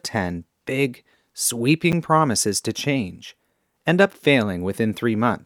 10 big, sweeping promises to change end up failing within three months.